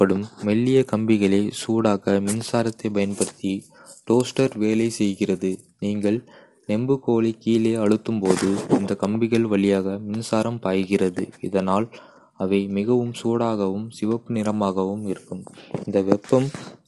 எனப்படும் மெல்லிய கம்பிகளை சூடாக்க மின்சாரத்தைப் பயன்படுத்தி டோஸ்டர் வேலை செய்கிறது. நீங்கள் நெம்புகோலை கீழே அழுத்தும்போது, இந்த கம்பிகள் வழியாக மின்சாரம் பாய்கிறது, இதனால் அவை மிகவும் சூடாகவும் சிவப்பு நிறமாகவும் இருக்கும். இந்த வெப்பம்